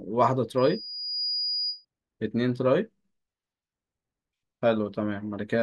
واحدة تراي اتنين تراي حلو تمام بعد كده